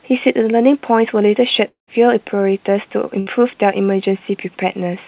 he said the learning points were later shared with rail operators to improve their emergency preparedness